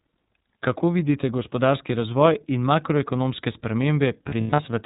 Kako vidite gospodarski razvoj in makroekonomske spremembe pri nas v